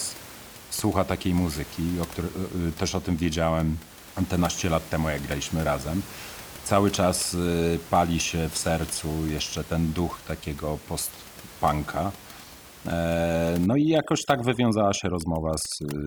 słucha takiej muzyki, o y, też o tym wiedziałem 11 lat temu, jak graliśmy razem cały czas y, pali się w sercu jeszcze ten duch takiego post e, No i jakoś tak wywiązała się rozmowa z y,